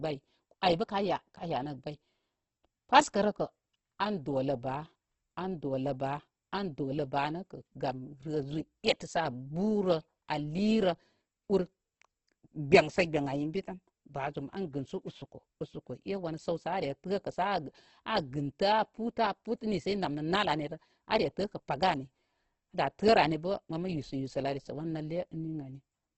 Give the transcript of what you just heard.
gbəy. Aibə ka ya ka yanə gbəy. Paskərəkə adolə ba an doləbe an dolə ba nə kə gam rə zu tete da burə a lirə ur gbənsə gbən ayibitan ba zum an gənsu usoko, usoko e wan səusə a gəntə a putə a putəni sə i namnə nəl ayro áré təkə pagə ni ada tərə ani bə aa dasə mən nəlle